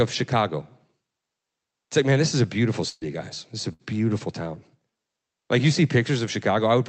of Chicago. It's like, man, this is a beautiful city, guys. This is a beautiful town. Like, you see pictures of Chicago, I would